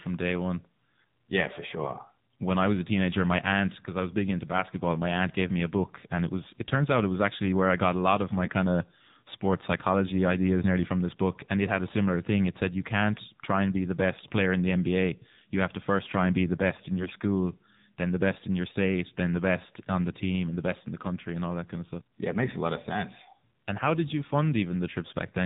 from day one? Yeah, for sure. When I was a teenager, my aunt, because I was big into basketball, my aunt gave me a book, and it was, it turns out it was actually where I got a lot of my kind of sports psychology ideas nearly from this book, and it had a similar thing. It said you can't try and be the best player in the NBA. You have to first try and be the best in your school, then the best in your state, then the best on the team, and the best in the country, and all that kind of stuff. Yeah, it makes a lot of sense. And how did you fund even the trips back then?